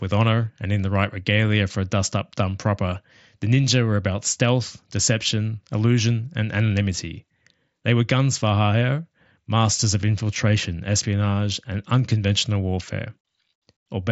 with honor and in the right regalia for a dust up done proper, the ninja were about stealth, deception, illusion, and anonymity. They were guns for hire, masters of infiltration, espionage, and unconventional warfare. Or